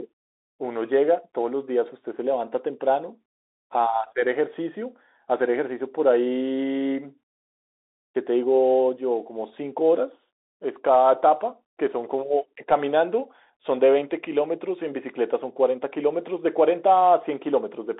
uno llega todos los días, usted se levanta temprano a hacer ejercicio, a hacer ejercicio por ahí que te digo yo? Como cinco horas es cada etapa, que son como caminando, son de 20 kilómetros, en bicicleta son 40 kilómetros, de 40 a 100 kilómetros,